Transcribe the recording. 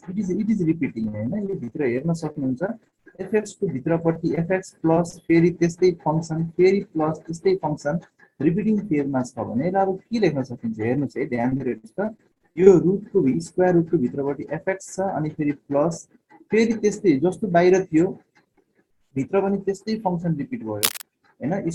it is, it is repeating, you know, you एफएक्सको भित्रपट्टि f x plus फेरि त्यस्तै फङ्सन फेरि प्लस त्यस्तै फङ्सन रिपिटिङ फेजमा छ भने यसलाई अब के लेख्न सकिन्छ हेर्नुहोस् है ध्यान दिएर हेर्नुहोस् त यो रुटको स्क्वायर रुटको भित्रपट्टि एफएक्स छ अनि फेरि प्लस फेरि त्यस्तै जस्तो बाहिर थियो भित्र पनि त्यस्तै फङ्सन रिपिट भयो होइन